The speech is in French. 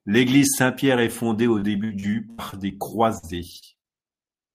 L'église Saint-Pierre est fondée au début du par des croisés.